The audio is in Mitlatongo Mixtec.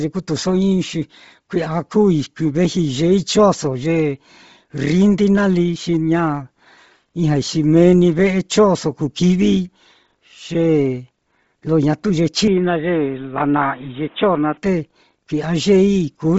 ye kutuso i'ii, xi kui'ya kuui ve eei chonso ye rrindi naá li xi ña ijñai xi meni ve'e chonso kukivii, ye lo ñatu ye china ye lana'ai ye chon naá, te kui'ya yeei